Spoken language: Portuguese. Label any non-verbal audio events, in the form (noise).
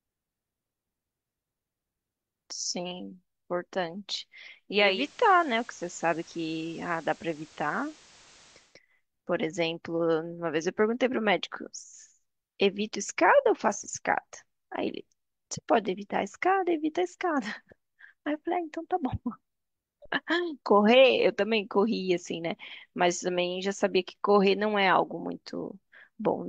Sim, importante. E aí evitar, né? O que você sabe que ah, dá para evitar. Por exemplo, uma vez eu perguntei para o médico, "S- evito escada ou faço escada? Aí ele, você pode evitar a escada, evita a escada. (laughs) Aí eu falei, ah, então tá bom. Correr, eu também corri, assim, né? Mas também já sabia que correr não é algo muito bom,